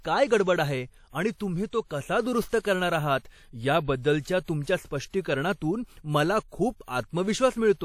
काय गडबड आहे आणि तुम्ही तो कसा दुरुस्त करणार आहात याबद्दलच्या तुमच्या स्पष्टीकरणातून मला खूप आत्मविश्वास मिळतो.